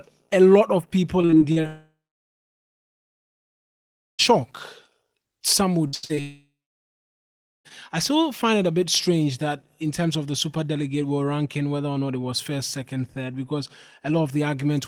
a lot of people endearing shock some would say I still find it a bit strange that in terms of the super delegate were ranking whether or not it was first, second, third, because a lot of the argument